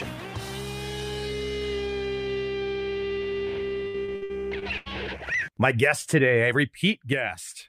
My guest today, a repeat guest,